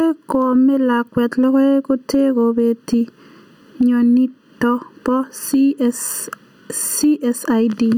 koamee lakweet logoek kotee kopetee mionitok poo CSID,